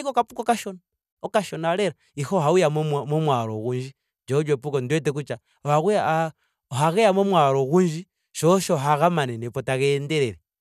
okapuka okashona. Okashona lela. ihe ohawu ya mo- molwaalu ogundji. Lyo olyo epuko ondi wete kutya ohagu ya- oha geya molwaalu ogundji sho osho haga manenepo taga endelele.